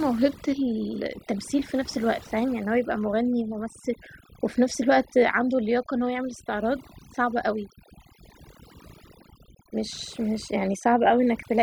موهبة التمثيل في نفس الوقت فاهم يعني هو يبقى مغني وممثل وفي نفس الوقت عنده اللياقة ان هو يعمل استعراض صعبة قوي مش مش يعني صعب قوي انك تلاقي